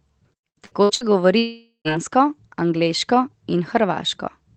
Tekoče govori italijansko, angleško in hrvaško.